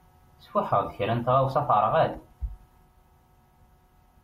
Sfuḥeɣ-d kra n tɣawsa teṛɣa-d.